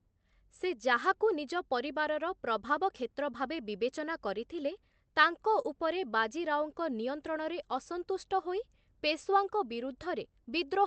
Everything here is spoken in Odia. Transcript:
ସେ ଯାହାକୁ ନିଜ ପରିବାରର ପ୍ରଭାବ କ୍ଷେତ୍ର ଭାବେ ବିବେଚନା କରିଥିଲେ, ତାଙ୍କ ଉପରେ ବାଜି ରାଓଙ୍କ ନିୟନ୍ତ୍ରଣରେ ଅସନ୍ତୁଷ୍ଟ ହୋଇ, ପେଶ୍‌ୱାଙ୍କ ବିରୁଦ୍ଧରେ ବିଦ୍ରୋହ